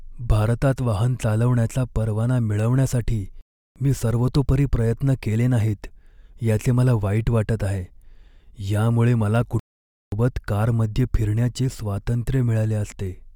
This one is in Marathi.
भारतात वाहन चालवण्याचा परवाना मिळवण्यासाठी मी सर्वतोपरी प्रयत्न केले नाहीत याचे मला वाईट वाटत आहे. यामुळे मला कुटुंबासोबत कारमध्ये फिरण्याचे स्वातंत्र्य मिळाले असते.